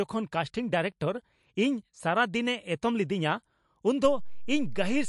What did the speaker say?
ᱡᱚᱠᱷᱚᱱ casting director ᱤᱧ ᱥᱟᱨᱟ ᱫᱤᱱᱮ ᱮᱛᱚᱢ ᱞᱤᱫᱤᱧᱟ ᱩᱱᱫᱚ ᱤᱧ ᱜᱟᱹᱦᱤᱨ